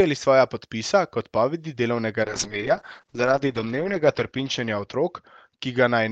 svoja podpisa k odpovedi delovnega razmerja zaradi domnevnega trpinčenja otrok, ki ga naj